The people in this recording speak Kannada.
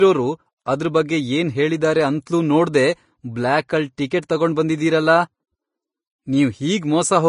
ನೋಡಿರೋರು ಅದ್ರ್ ಬಗ್ಗೆ ಏನ್ಹೇಳಿದಾರೆ ಅಂತ್ಲೂ ನೋಡ್ದೇ ಬ್ಲ್ಯಾಕಲ್ ಟಿಕೆಟ್ ತಗೊಂಡ್ಬಂದಿದೀರಲ! ನೀವ್ ಹೀಗ್ ಮೋಸ